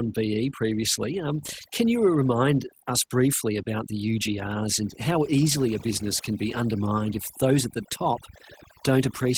on BE previously. Um, can you remind us briefly about the UGRs and how easily a business can be undermined if those at the top don't appreciate